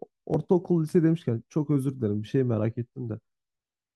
ortaokul lise demişken çok özür dilerim. Bir şey merak ettim de.